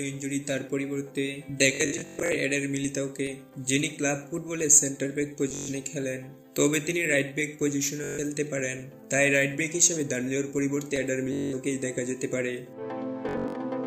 injury তার পরিবর্তে দেখা যেতে পারে এডার মিলিতাওকে যিনি ক্লাব ফুটবলে সেন্টার ব্যাক পজিশনে খেলেন তবে তিনি রাইট ব্যাক পজিশনেও খেলতে পারেন তাই রাইট ব্যাক হিসেবে দানিলোর পরিবর্তে এডার মিলিতাওকেই দেখা যেতে পারে